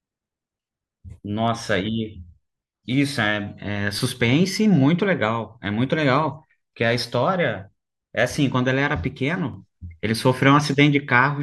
nossa, e Isso, é, é suspense muito legal. É muito legal. Porque a história é assim, quando ele era pequeno, ele sofreu um acidente de carro